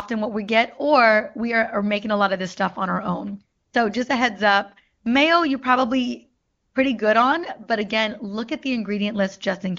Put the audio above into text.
often what we get, or we are, are making a lot of this stuff on our own. So just a heads up, mayo you probably pretty good on. But again, look at the ingredient list just in